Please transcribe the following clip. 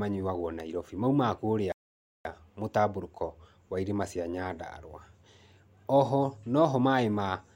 manyuagwo Nairobi, maumaga kũrĩa mũtambũrũko wa irĩma cia Nyandarua. Oho noho maĩ ma